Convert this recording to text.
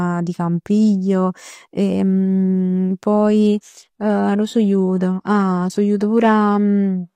di Campiglio e poi arò so jut? Ah so jut pur a